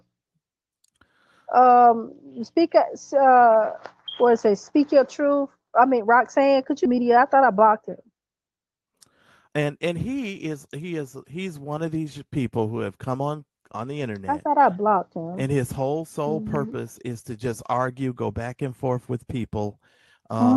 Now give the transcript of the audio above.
Um, speak uh, uh what is it? Speak your truth. I mean, Roxanne, could Media? I thought I blocked him. And and he is he is he's one of these people who have come on on the internet. I thought I blocked him. And his whole sole mm-hmm. purpose is to just argue, go back and forth with people, um,